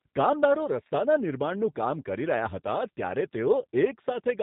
કામદારો રસ્તાના નિર્માણનું કામ કરી રહ્યા હતા, ત્યારે તેઓ એકસાથે